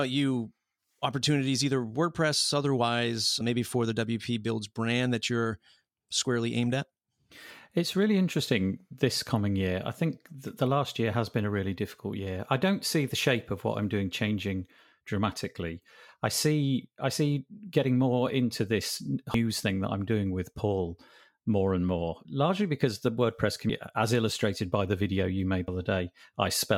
about you? Opportunities, either WordPress, otherwise, maybe for the WP Builds brand that you're squarely aimed at? It's really interesting this coming year. I think that the last year has been a really difficult year. I don't see the shape of what I'm doing changing dramatically. I see I see getting more into this whole news thing that I'm doing with Paul more and more, largely because the WordPress community, as illustrated by the video you made other day, I spell